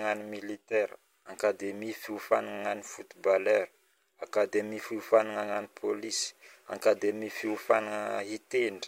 agnano militera, ankademi fiofanagna agnano footbaleur, ankademi fiofanagna agnano polisy, ankademi fiofanagna agnano hitendry,